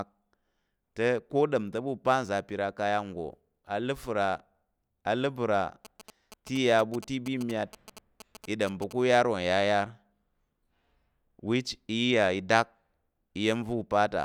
te ko ɗom te u pa nza̱ apir kaya nggo a ləfər a ləbər a te iya bu te bi myat i nəm pu uyar wu yar yar which i iya i dak iya̱m va u pata